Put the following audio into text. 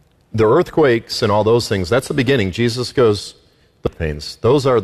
The earthquakes and all those things, that's the beginning. Jesus goes, birth pains. Those are